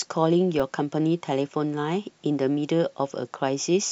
calling your company telephone line in the middle of a crisis